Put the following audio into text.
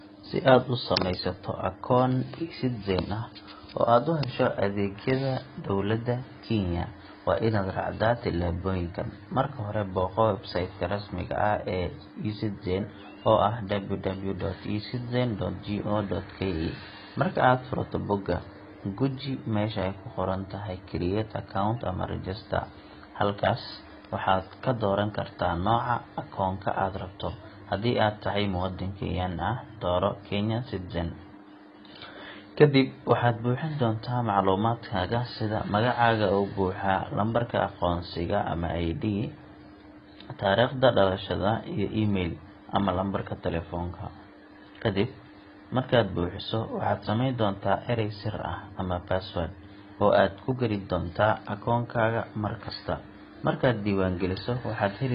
Si aad u samaysato akoon eCitizen ah oo aad u hesho adeegyada dowladda Kenya, waa inaad raacdaa tillaabooyinkan: Marka hore, booqo website ka rasmiga ah ee eCitizen, oo ah www.ecitizen.go.ke . Marka aad furto bogga, guji meesha ay ku qoran tahay Create Account ama Register. Halkaas waxaad ka dooran kartaa nooca akoonka aad rabto – haddii aad tahay muwaadin Kenyan ah, dooro Kenyan Citizen. Kadib, waxaad buuxin doontaa macluumaadkaaga sida magacaaga oo buuxa, lambarka aqoonsiga ama ID, taariikhda dhalashada, iyo email ama lambarka telefoonka. Kadib markaad buuxiso, waxaad samayn doontaa eray sir ah password oo aad ku geli doonto akoonkaaga mar kasta. Markaad iska diiwaangeliso, waxaad heli